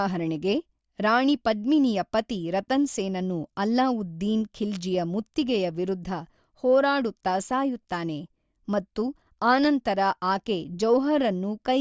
ಉದಾಹರಣೆಗೆ, ರಾಣಿ ಪದ್ಮಿನಿಯ ಪತಿ ರತನ್ ಸೇನನು ಅಲ್ಲಾವುದ್ದೀನ್ ಖಿಲ್ಜಿಯ ಮುತ್ತಿಗೆಯ ವಿರುದ್ಧ ಹೋರಾಡುತ್ತಾ ಸಾಯುತ್ತಾನೆ, ಮತ್ತು ಆನಂತರ ಆಕೆ ಜೌಹರ್‌ಅನ್ನು